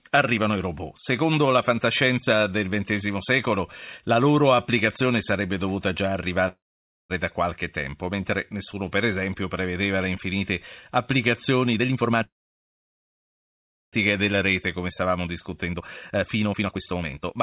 arrivano i robot. Secondo la fantascienza del XX secolo, la loro applicazione sarebbe dovuta già arrivare da qualche tempo, mentre nessuno, per esempio, prevedeva le infinite applicazioni dell'informatica e della rete, come stavamo discutendo eh, fino, fino, a questo momento. Ma